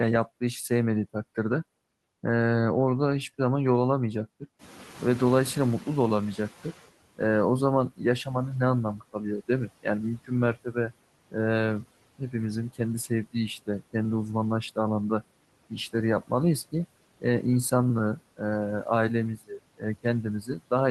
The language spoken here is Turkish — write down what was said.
ya yaptığı işi sevmediği takdirde ee, orada hiçbir zaman yol alamayacaktır ve dolayısıyla mutlu da olamayacaktır. Ee, o zaman yaşamanın ne anlamı kalıyor, değil mi? Yani mümkün mertebe e, hepimizin kendi sevdiği işte, kendi uzmanlaştığı alanda işleri yapmalıyız ki e, insanlığı, e, ailemizi, e, kendimizi daha ileriye